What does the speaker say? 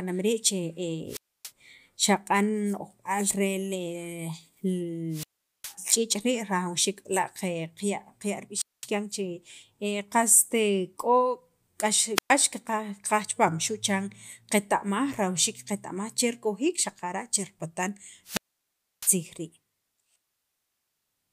cha'nem rii', xaqa'an no'jb'aal re le li ch'iich' rii' rajawxiik b'la' qaya' rib'ixiik chikyan che qe qast k'o k'ax, k'ax kiqaj chipaam xu' chan qaqeta'maj rajawxiik qaqeta'maj che rikojiik xaqara' che ripatan tziij rii'